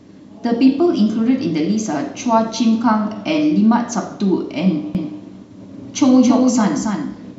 the people included in the list are Chua Chim Kang and Limat Sabtu and Chao Yoke San